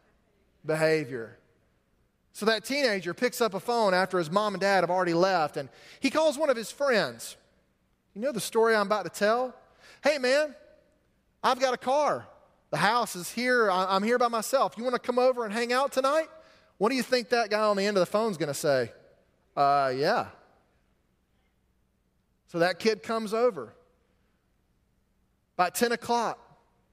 Behavior. So that teenager picks up a phone after his mom and dad have already left, and he calls one of his friends. You know the story I'm about to tell? Hey, man, I've got a car. The house is here. I'm here by myself. You want to come over and hang out tonight? What do you think that guy on the end of the phone is going to say? Uh, yeah. So that kid comes over. By 10 o'clock,